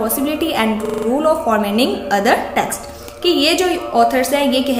possibility and rule of फॉर्मेनिंग other text कि ये जो ऑथर्स हैं ये कहे